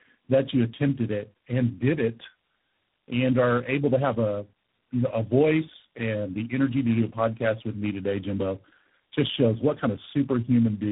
that you attempted it and did it and are able to have a you know a voice and the energy to do a podcast with me today jimbo just shows what kind of superhuman dude